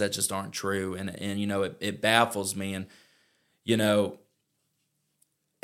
that just aren't true and and you know it, it baffles me and you know